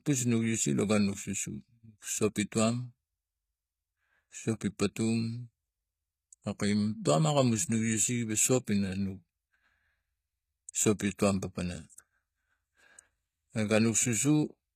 nok use lo gun nuat susu sopi tuam sopi patum okai tuman akamus nok use a sop pina nok sopi tuam papana a gun nok susu